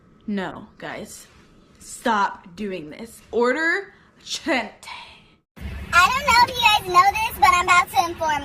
No, guys, stop doing this. Order gente. I don't know if you guys know this, but I'm about to inform